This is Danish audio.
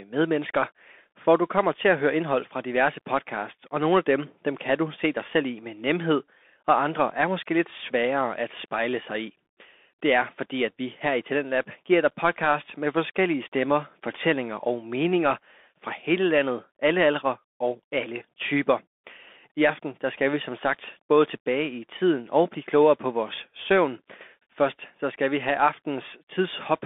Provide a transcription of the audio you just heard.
medmennesker, for du kommer til at høre indhold fra diverse podcasts, og nogle af dem, dem kan du se dig selv i med nemhed, og andre er måske lidt sværere at spejle sig i. Det er fordi, at vi her i Talentlab giver dig podcast med forskellige stemmer, fortællinger og meninger fra hele landet, alle aldre og alle typer. I aften der skal vi som sagt både tilbage i tiden og blive klogere på vores søvn, Først så skal vi have aftens tidshop,